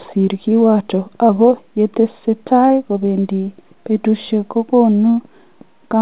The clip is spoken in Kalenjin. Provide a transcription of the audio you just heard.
kosir kiwato ako yetese tai kopendi betushek ko konu